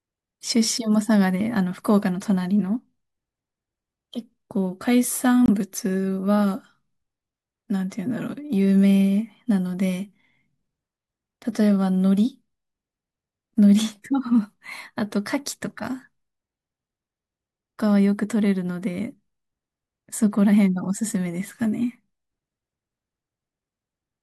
出身も佐賀で、あの、福岡の隣の結構海産物は、なんて言うんだろう、有名なので、例えば海苔、海苔と、あと牡蠣とかがはよく取れるので、そこら辺がおすすめですかね。